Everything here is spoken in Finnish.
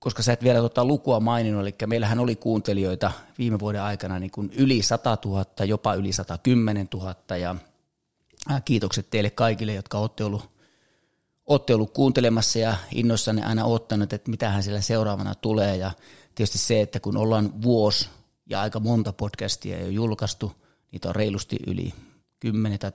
koska sä et vielä tuota lukua maininnut, eli meillähän oli kuuntelijoita viime vuoden aikana niin kuin yli 100 000, jopa yli 110 000 ja kiitokset teille kaikille, jotka olette ollut, olette ollut kuuntelemassa ja innoissanne aina ottanut, että mitähän siellä seuraavana tulee ja tietysti se, että kun ollaan vuosi ja aika monta podcastia jo julkaistu, niitä on reilusti yli 10, taitaa